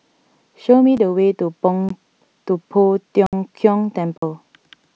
show me the way to to Poh Tiong Kiong Temple